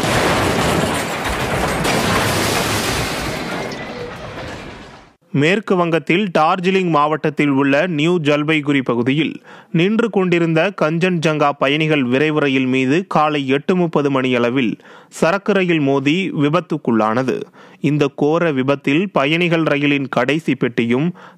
மேற்கு வங்கத்தில் டார்ஜிலிங் மாவட்டத்தில் உள்ள நியூ ஜல்பைகுரி பகுதியில் நின்று கொண்டிருந்த கஞ்சன்ஜங்கா பயணிகள் விரைவு ரயில் மீது காலை எட்டு முப்பது மணியளவில் சரக்கு ரயில் மோதி விபத்துக்குள்ளானது இந்த கோர விபத்தில் பயணிகள் ரயிலின் கடைசி பெட்டியும்